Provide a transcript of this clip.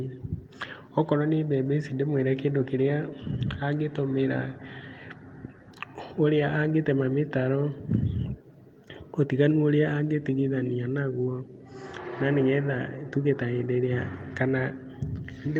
Okorwo nĩ mbembe ici ndĩmwĩre kĩndũ kĩrĩa angĩtũmĩra. Ũrĩa angĩtema mĩtaro, ũtiganu ũrĩa angĩtigithania naguo nĩgetha tuge ta hĩndĩ ĩrĩa kana